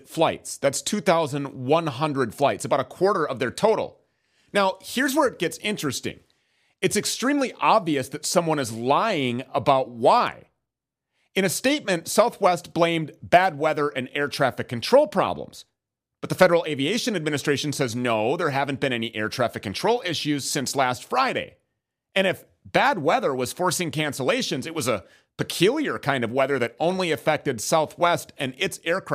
flights. That's 2,100 flights, about a quarter of their total. Now, here's where it gets interesting it's extremely obvious that someone is lying about why. In a statement, Southwest blamed bad weather and air traffic control problems. But the Federal Aviation Administration says no, there haven't been any air traffic control issues since last Friday. And if bad weather was forcing cancellations, it was a peculiar kind of weather that only affected Southwest and its